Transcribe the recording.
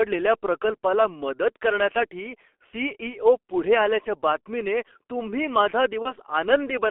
सापडलेल्या प्रकल्पाला मदत करण्यासाठी सी.ई.ओ. पुढे आल्याच्या बातमीने तुम्ही माझा दिवस आनंदी